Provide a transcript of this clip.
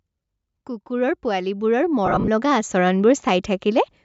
কুকুৰৰ পোৱালীবোৰৰ মৰমলগা আচৰণবোৰ চাই থাকিলে